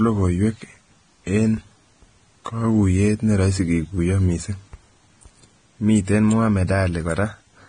lokoiwek en kokuyet neroisi kikuyo missing, miten Muhamed Ali Koraa